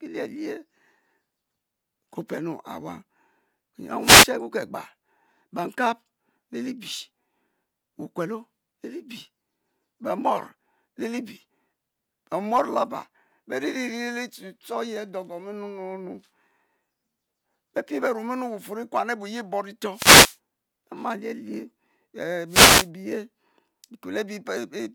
kilie, ke openu an’wa, wu’ nyiam wumishe wuge gbal bankap le li bie wu’kuelo lelibie be’mor lelibie be mon la ba beririri le e titchu a’yi adagon nnu nnu nnu be’pie be’nma mu wu fuon likuan a’yi ye ibon citon bemar lidie bi kwen e biye bikwe ebi